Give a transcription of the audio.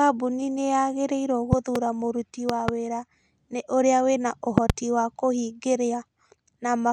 kambuni nĩ yagĩrĩirwo guthura mũritũ wa wĩra nĩ ũrĩa wĩna ũhoti wa kũhingĩria na